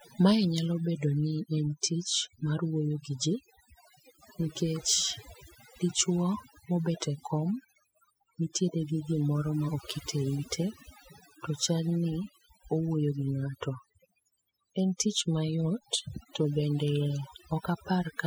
Mae nyalo bedo ni en tich mar wuoyo gi ji, nikech dichwo mobet e kom nitie gi gimoro ma okete ite, to chal ni owuoyo gi ng'ato. En tich mayot to bende ok apar ka